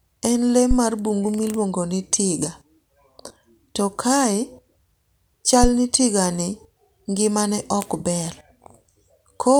en le mar bungu miluongo nit tiga, to kae chalni tigani ng'imane ok ber,